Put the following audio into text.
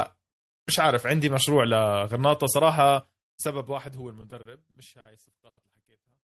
مش عارف عندي مشروع لغرناطه صراحه سبب واحد هو المدرب مش هاي الصفقات اللي حكيتها